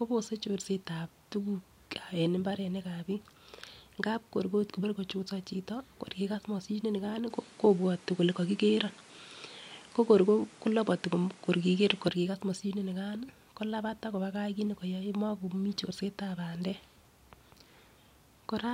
kobose chorsetab tukuk en imbarenikab bik ngap kor ot bore kochorso chito kor kokas moshinit nikan nii kobwote kole kokikeron ko kor kilopoti kor kokas moshinit nikan. Kolapat ak kobakach kit nekiyoe mokomii chotsetab pandek. Koraa